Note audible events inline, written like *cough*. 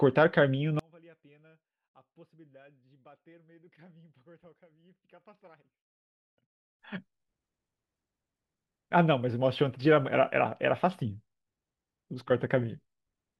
cortar caminho, não valia a pena a possibilidade de bater no meio do caminho *laughs* pra cortar o caminho e ficar pra trás. Ah, não, mas o Most Wanted era, era, era, era facinho, os corta-caminho.